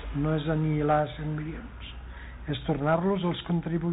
no és anihilar cent milions, és tornar-los als contribuents.